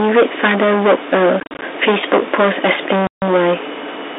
irate father wrote a Facebook post explaining why